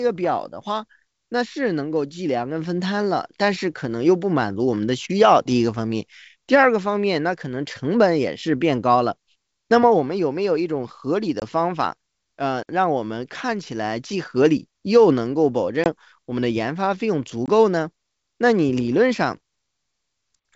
个表的话，那是能够计量跟分摊了，但是可能又不满足我们的需要。第一个方面，第二个方面，那可能成本也是变高了。那么我们有没有一种合理的方法，呃，让我们看起来既合理又能够保证我们的研发费用足够呢？那你理论上，